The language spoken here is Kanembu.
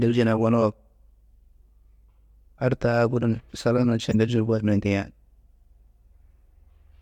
šendiwušiyena gonuwo adi ta gudun saladuma šendiwuš goye nondea,